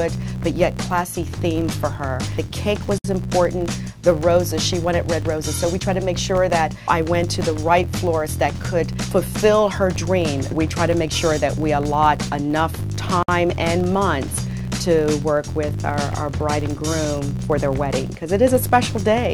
but yet classy theme for her. The cake was important, the roses, she wanted red roses. So we tried to make sure that I went to the right florist that could fulfill her dream. We tried to make sure that we allot enough time and months to work with our, our bride and groom for their wedding because it is a special day.